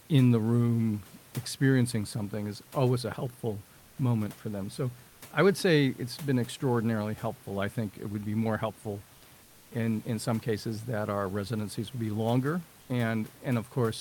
in the room experiencing something is always a helpful moment for them so i would say it's been extraordinarily helpful i think it would be more helpful in, in some cases that our residencies would be longer and and of course